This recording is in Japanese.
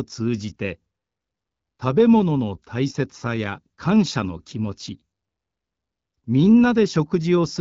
通じて食べ物の大切さや感謝の気持ちみんなで食事をす